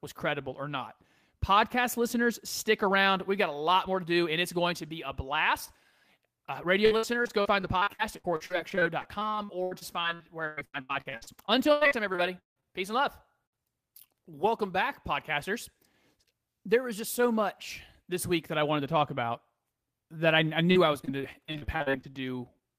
was credible or not. Podcast listeners, stick around. We've got a lot more to do, and it's going to be a blast. Uh, radio listeners, go find the podcast at corytruaxshow.com or just find it wherever you find podcasts. Until next time, everybody, peace and love. Welcome back, podcasters. There was just so much this week that I wanted to talk about that I, I knew I was going to end up having to do